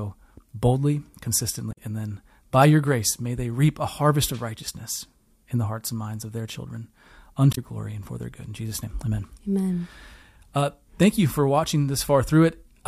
boldly, consistently, and then by your grace, may they reap a harvest of righteousness in the hearts and minds of their children unto your glory and for their good. In Jesus' name, amen. Amen. Uh, thank you for watching this far through it.